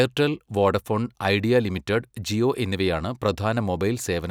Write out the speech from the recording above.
Airtel, Vodafone Idea Limited, Jio എന്നിവയാണ് പ്രധാന mobile സേവന